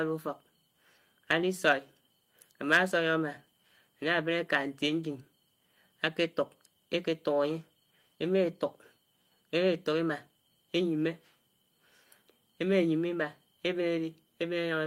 ádi ufók ádi sóí àmà sói ámá áyá bén áká ntié engine áké tuk, ékétuk ànyé, éyètuk, émétuk imá ényimmé éményimme mà ébén édi, ébén ényóng